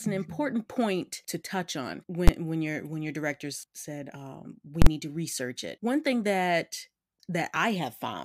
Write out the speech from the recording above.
an important point to touch on when when your when your directors said um, we need to research it one thing that that i have found